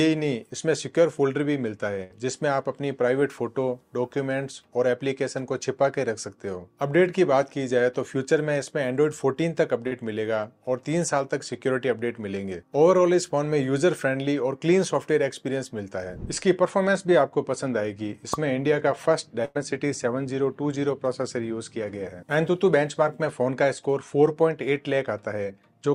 यही नहीं इसमें सिक्योर फोल्डर भी मिलता है जिसमें आप अपनी प्राइवेट फोटो डॉक्यूमेंट्स और एप्लीकेशन को छिपा के रख सकते हो अपडेट की बात की जाए तो फ्यूचर में इसमें एंड्रॉइड फोर्टीन तक अपडेट मिलेगा और तीन साल तक सिक्योरिटी अपडेट मिलेंगे ओवरऑल इस फोन में यूजर फ्रेंडली और क्लीन सॉफ्टवेयर एक्सपीरियंस मिलता है इसकी परफॉर्मेंस भी आपको पसंद आएगी इसमें इंडिया का फर्स्ट डायमेंसिटी 7020 प्रोसेसर यूज किया गया है एंतुतु बेंचमार्क में फोन का स्कोर 4.8 लैक आता है जो